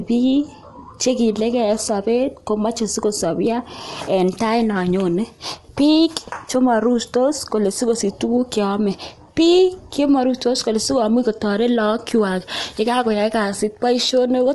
piik chekiilike eng sopet komochei sikosopcho en tai no anyone, piik charusto asikosich tuguk cheame, piik chemarustos asikomuch kole kataret laakwach chekakoyai kasit poishoni